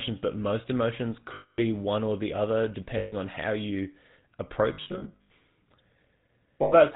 but most emotions could be one or the other depending on how you approach them that's